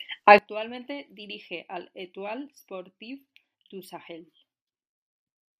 Actualmente dirige al Étoile Sportive du Sahel.